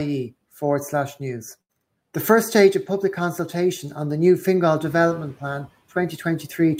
forward slash news. The first stage of public consultation on the new Fingal Development Plan 2023